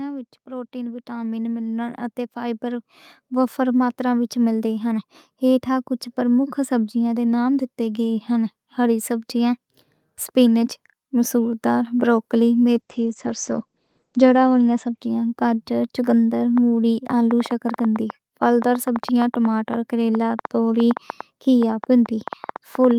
وِچ پروٹین، لپِڈ، وٹامن اتے منرل ملدے ہن۔ ایہ تاں کجھ پرمکھ سبزیاں دے نام دتے گئے ہن۔ ہری سبزیاں: سپینچ، بروکلی، میتھی، سرسوں۔ جڑاں والی سبزیاں: گاجر، چکندر، مولی، آلو، شکرکنڈ۔ پھلدار سبزیاں: ٹماٹر، کریلا، گوبی، گھیا، بھنڈی۔ پھلدار